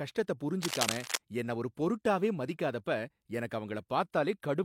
கஷ்டத்த புரிஞ்சுக்காம என்ன ஒரு பொருட்டாவே மதிக்காதப்ப எனக்கு அவங்கள பாத்தாலே